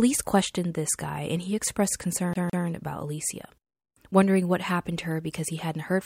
Police questioned this guy, and he expressed concern about Alyssiah, wondering what happened to her because he hadn't heard